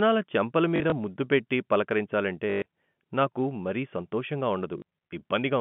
జనాల చెంపల మీద ముద్దు పెట్టి పలకరించాలంటే, నాకు మరీ సంతోషంగా ఉండదు, ఇబ్బందిగా